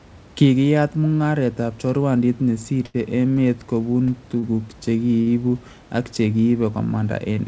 Kikiyaat mung�areetab chorwandiit nsiire emet kobuun tukuk chekiibu and chekiibe komanda en